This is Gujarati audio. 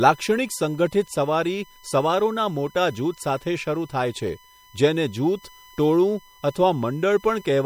લાક્ષણિક સંગઠિત સવારી સવારોના મોટા જૂથ સાથે શરૂ થાય છે, જેને જૂથ, ટોળું અથવા મંડળ પણ